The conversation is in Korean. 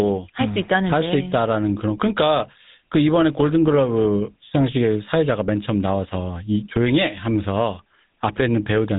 할수 음. 있다는 할수 있다라는 그런 그러니까 그 이번에 골든글러브 시상식에 사회자가 맨 처음 나와서 이 조용해 하면서 앞에 있는 배우들한테